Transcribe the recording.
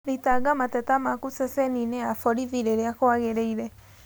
Thitanga mateta maku ceceni-inĩ ya borithi rĩria kwagirĩire